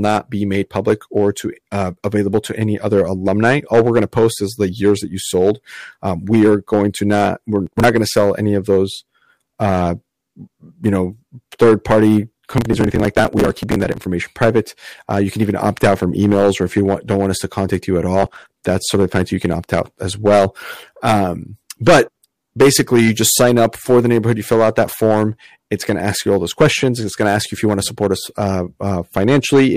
not be made public or to uh, available to any other alumni. All we're going to post is the years that you sold. Um, we are going to not we're we're not going to sell any of those, uh, you know, third party companies or anything like that. We are keeping that information private. Uh, you can even opt out from emails, or if you want don't want us to contact you at all, that's sort of fine. You can opt out as well. Um, but basically you just sign up for the neighborhood you fill out that form it's going to ask you all those questions. It's going to ask you if you want to support us uh, uh, financially.